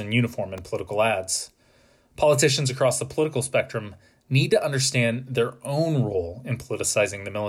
in uniform in political ads. Politicians across the political spectrum need to understand their own role in politicizing the